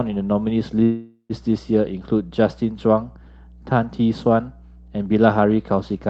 in the nominees' list this year include Justin Zhuang Tan Tee Suan and Bilahari Kausikan